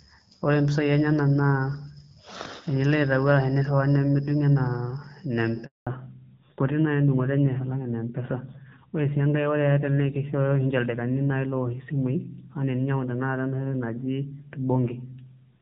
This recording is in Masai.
ore mpisai enyena naa tinilo aitayu ashuu teniriwaa nemeding anaa ine empesa kuti naaji endung'oto enye alang ene empesa, ore sii enkae naa kishooyo ninche airte ildaikani loosh isimui anaa tininyang'u enatoki naji tubonge,